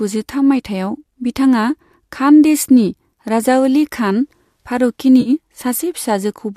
गुजिथाम माइथायाव, बिथाङा खानदेशनि राजाअली खान फारूकीनि सासे फिसाजोखौबो